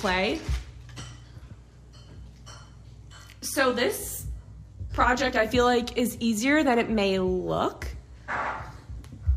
clay. So this project I feel like is easier than it may look